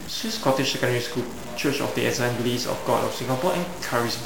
Swiss Cottage Secondary School Church of The Assemblies of God of Singapore and Carisbrooke